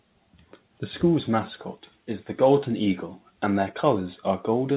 The school's mascot is the golden eagle and their colors are gold